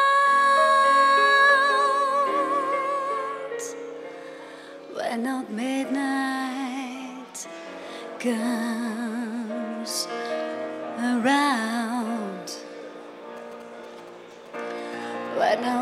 around. When now